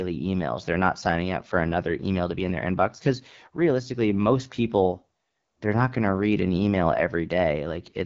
emails. They're not signing up for another email to be in their inbox. Cause realistically, most people, they're not going to read an email every day. Like